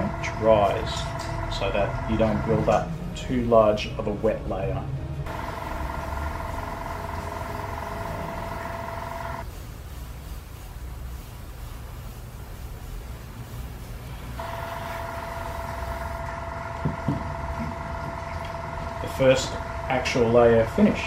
dries so that you don't build up too large of a wet layer. first actual layer finished.